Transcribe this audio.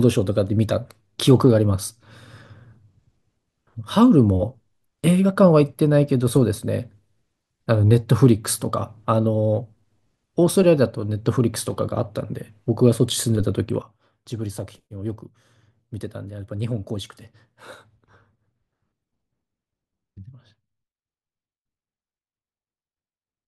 ードショーとかで見た記憶があります。ハウルも映画館は行ってないけど、そうですね。あの、ネットフリックスとか、あの、オーストラリアだとネットフリックスとかがあったんで、僕がそっち住んでた時はジブリ作品をよく見てたんで、やっぱ日本恋しくて。見てました